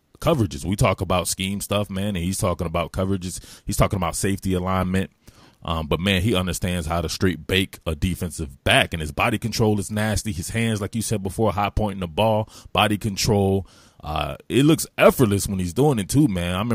coverages. We talk about scheme stuff, man, and he's talking about coverages. He's talking about safety alignment. Um, but man, he understands how to straight bake a defensive back, and his body control is nasty. His hands, like you said before, high pointing the ball, body control. Uh, it looks effortless when he's doing it too, man. I remember